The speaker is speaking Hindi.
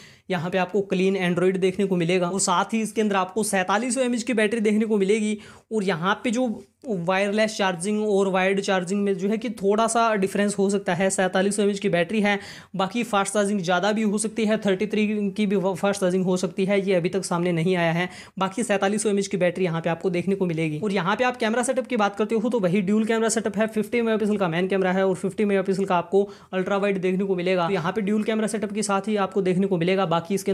यहाँ पे आपको क्लीन एंड्रॉयड देखने को मिलेगा और साथ ही इसके अंदर आपको सैंतालीस एम की बैटरी देखने को मिलेगी और यहाँ पे जो वायरलेस चार्जिंग और वायर्ड चार्जिंग में जो है कि थोड़ा सा डिफरेंस हो सकता है सैंतालीस सौ की बैटरी है बाकी फास्ट चार्जिंग ज़्यादा भी हो सकती है थर्टी थ्री की भी फास्ट चार्जिंग हो सकती है ये अभी तक सामने नहीं आया है बाकी सैंतालीस सौ की बैटरी यहाँ पे आपको देखने को मिलेगी और यहाँ पे आप कैमरा सेटअप की बात करते हो तो वही ड्यूल कैमरा सेटअप है फिफ्टी मेगा का मैन कैमरा है और फिफ्टी मेगा का आपको अल्ट्रा वाइड देखने को मिलेगा तो यहाँ पर ड्यूल कैमरा सेटअप के साथ ही आपको देखने को मिलेगा बाकी इसके